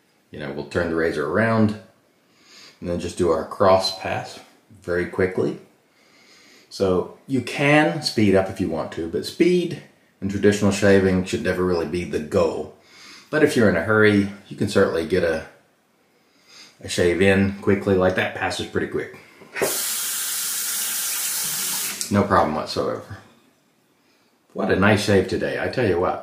You know, we'll turn the razor around and then just do our cross pass very quickly. So you can speed up if you want to, but speed in traditional shaving should never really be the goal. But if you're in a hurry, you can certainly get a, a shave in quickly. Like that passes pretty quick. No problem whatsoever. What a nice shave today. I tell you what,